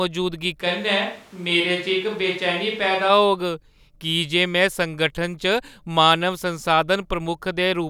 गैर-मजूदगी कन्नै मेरे च इक बेचैनी पैदा होग की जे में संगठन च मानव संसाधन प्रमुख दे